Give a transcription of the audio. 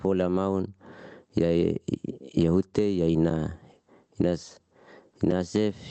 lafola maun, ya ute ya inam, nas- nasef